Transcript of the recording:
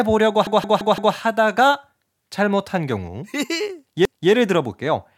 해보려고 하다가 잘못한 경우. 예를 들어 볼게요.